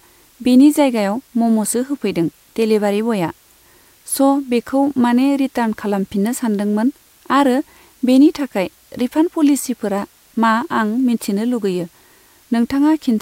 बेनि जायगायाव म'म'सो होफैदों देलिभारि बयआ। स' बेखौ माने रिटार्न खालामफिननो सानदोंमोन आरो बेनि थाखाय रिफान्ड पलिसिफोरा मा आं मिन्थिनो लुगैयो। नोंथाङा